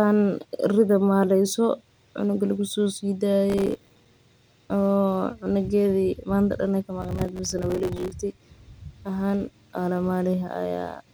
tan ri cunug oo yaryar madaxa ayuu ufican yahay bulshada dexdeeda.